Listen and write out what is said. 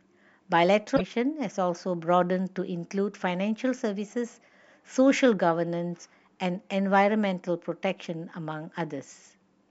bilateral cooperation has also broadened to include financial services social governance and environmental protection among others